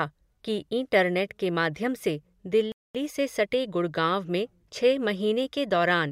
कि internet के माध्यम से, दिल्ली से सटे गुड़गांव में छह महीने के दौरान,